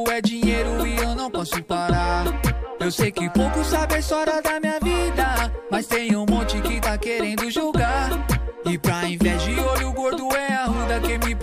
é dinheiro e eu não posso parar. Eu sei que pouco sabe a história da minha vida, mas tem um monte que tá querendo julgar. E pra inveja de olho gordo é a ruda que me